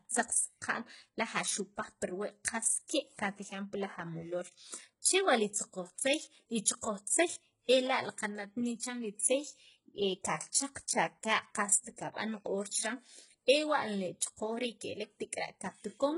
qatzaq saqa'n laj axupaj pirwe' qas ke' qatijan pi laj amulool chewa' li tzoqojtzey li choqojtzey ela' qana' chiran li tzeey, qachaq cha ka' qast kab'an q'or chiran ewa' li choqoj rii' ke'lek tek'ara' katukon